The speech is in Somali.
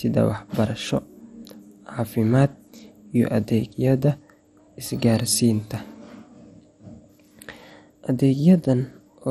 sida waxbarasho, caafimaad, iyo adeegyada isgaarsiinta. Adeegyadan oo